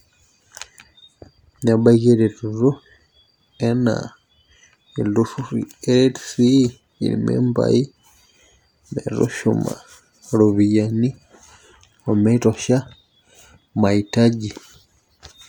nebaiki eretoto anaa iltururi. eret sii ilmembai. metushuma iropiyiani omitosha, maitaji